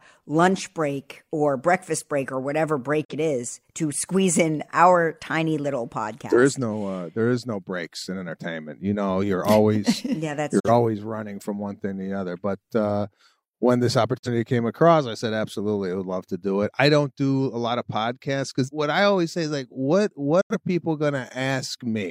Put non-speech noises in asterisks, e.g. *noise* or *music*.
lunch break or breakfast break or whatever break it is to squeeze in our tiny little podcast. There is no uh, there is no breaks in entertainment. You know, you're always *laughs* yeah, that's you're always running from one thing to the other. But uh, when this opportunity came across, I said absolutely, I would love to do it. I don't do a lot of podcasts because what I always say is like, what what people going to ask me